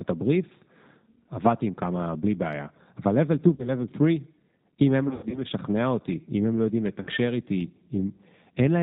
את הבריף, עבדתי עם כמה בלי בעיה. אבל level 2 ו-level 3, אם הם לא יודעים לשכנע אותי, אם הם לא יודעים לתקשר איתי, אם אין להם